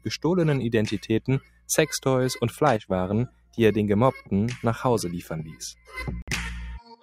gestohlenen Identitäten Sextoys und Fleischwaren, die er den Gemobbten nach Hause liefern ließ.